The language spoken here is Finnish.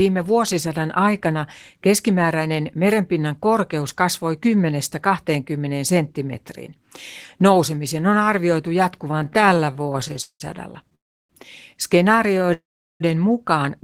viime vuosisadan aikana keskimääräinen merenpinnan korkeus kasvoi 10-20 senttimetriin. Nousemisen on arvioitu jatkuvan tällä vuosisadalla. Skenaarioiden mukaan